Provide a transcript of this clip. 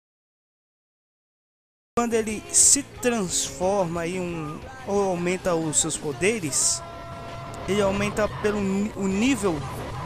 quando ele se transforma em um ou aumenta os seus poderes, ele aumenta pelo o nível